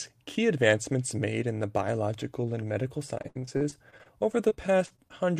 key advancements made in the biological and medical sciences over the past